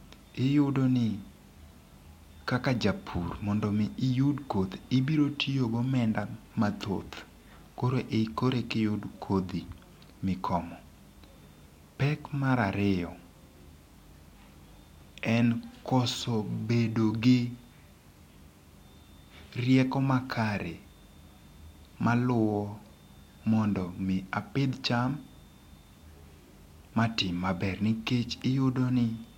Iyudo ni kaka japur mondo mi iyud kothe ibiro tiyo go omenda mathoth koro eka, koro kiyudo kodhi mikomo. Pek mar ariyo en koso bedo gi rieko makare maluwo mondo mi apidh cham matim maber nikech iyudo ni